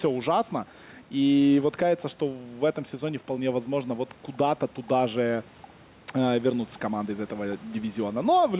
ужасно, и вот кажется, что в этом сезоне вполне возможно вот куда-то туда же Э, вернуться команды из этого дивизиона. Но в